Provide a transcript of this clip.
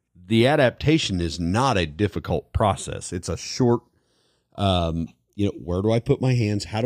The adaptation is not a difficult process. It's a short um, you know, where do I put my hands? How